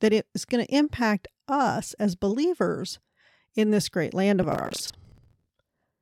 that it is going to impact us as believers in this great land of ours.